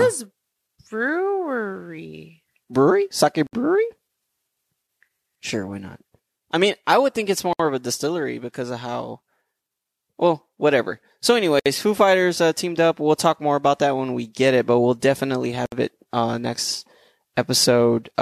uh, is brewery. Brewery, sake brewery. Sure, why not? I mean, I would think it's more of a distillery because of how. Well, whatever. So, anyways, Foo Fighters uh, teamed up. We'll talk more about that when we get it, but we'll definitely have it uh, next episode,